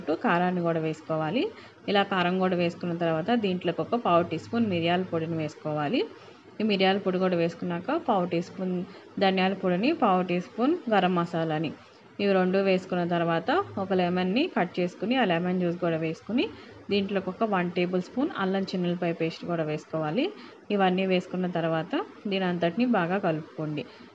కారాన్ని కూడా వేసుకోవాలి ఇలా కారం కూడా వేసుకున్న తర్వాత దీంట్లోకి ఒక పావు టీ స్పూన్ మిరియాల పొడిని వేసుకోవాలి ఈ మిరియాల పొడి కూడా వేసుకున్నాక పావు టీ స్పూన్ ధనియాల పొడిని పావు టీ స్పూన్ గరం మసాలాని ఇవి రెండు వేసుకున్న తర్వాత ఒక లెమన్ని కట్ చేసుకుని ఆ లెమన్ జ్యూస్ కూడా వేసుకుని దీంట్లోకి ఒక వన్ టేబుల్ స్పూన్ అల్లం చిన్నులపై పేస్ట్ కూడా వేసుకోవాలి ఇవన్నీ వేసుకున్న తర్వాత దీని అంతటిని బాగా కలుపుకోండి